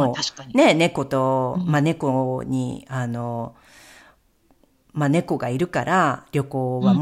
も、ね猫と、まあ、猫にあの、まあ、猫がいるから旅行は